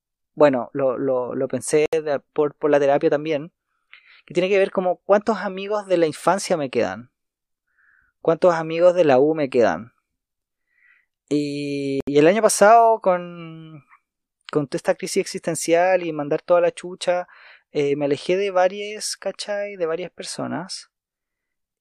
bueno, lo, lo, pensé por, la terapia también, que tiene que ver como cuántos amigos de la infancia me quedan, cuántos amigos de la U me quedan. Y, el año pasado, con, con toda esta crisis existencial y mandar toda la chucha, eh, me alejé de varias, ¿cachai? De varias personas.